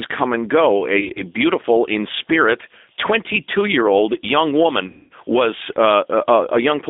come and go. A, a beautiful, in spirit, 22 year old young woman was uh, a, uh, a, young